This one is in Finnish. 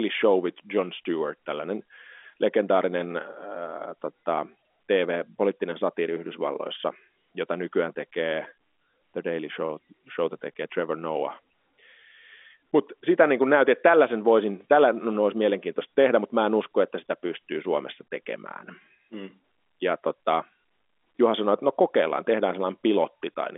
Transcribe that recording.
Show with John Stewart, tällainen legendaarinen uh, tota, TV-poliittinen satiiri Yhdysvalloissa, jota nykyään tekee The Daily Show, Showta tekee Trevor Noah. Mutta sitä niin näytin, että tällaisen voisin, tällainen olisi mielenkiintoista tehdä, mutta mä en usko, että sitä pystyy Suomessa tekemään. Mm. Ja tota, Juha sanoi, että no kokeillaan, tehdään sellainen pilotti tai niin